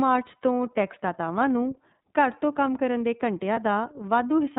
March ਤੋਂ tax ਦਾਤਾਵਾਂ ਨੂੰ ਘਰ ਤੋਂ ਕੰਮ ਕਰਨ ਦੇ ਘੰਟਿਆਂ ਦਾ ਵਾਧੂ ਹਿਸਾਬ